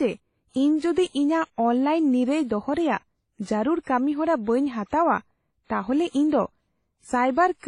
ᱡᱮ ᱤᱧ ᱡᱩᱫᱤ ᱤᱧᱟᱜ ᱚᱱᱞᱟᱭᱤᱱ ᱱᱤᱨᱟᱹᱭ ᱫᱚᱦᱚ ᱨᱮᱭᱟᱜ ᱡᱟᱹᱨᱩᱲ ᱠᱟᱹᱢᱤ ᱦᱚᱨᱟ ᱵᱟᱹᱧ ᱦᱟᱛᱟᱣᱟ, ᱛᱟᱦᱚᱞᱮ ᱤᱧ ᱫᱚ ᱥᱟᱭᱵᱟᱨ